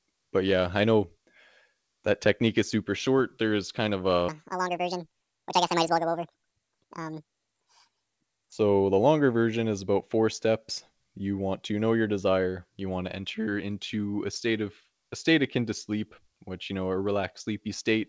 but yeah i know that technique is super short there is kind of a, a longer version which i guess i might as well go over um so the longer version is about four steps you want to know your desire you want to enter into a state of a state akin to sleep which you know a relaxed sleepy state